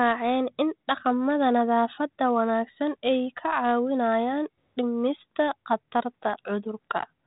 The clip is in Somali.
raaceen in dhaqamada nadaafadda wanaagsan ay kaa caawinayaan dhimista khatarta cudurka.